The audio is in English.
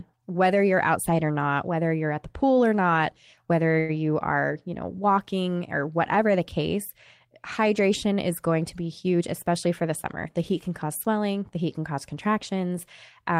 whether you're outside or not, whether you're at the pool or not, whether you are, you know, walking or whatever the case, hydration is going to be huge, especially for the summer. The heat can cause swelling, the heat can cause contractions,